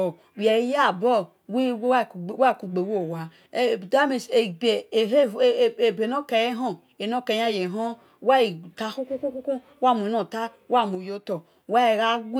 eho-ever yan hon wa ghi ta khu-khu mamue nota wah muyo tor wa ghe